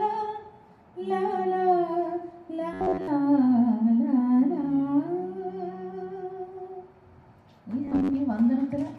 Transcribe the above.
വന്ദനത്തിൽ